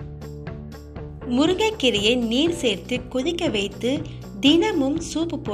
முருங்கைக்கீரையை நீர் சேர்த்து கொதிக்க வைத்து தினமும் சூப்பு